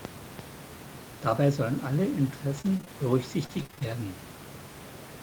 Dabei sollen alle Interessen berücksichtigt werden.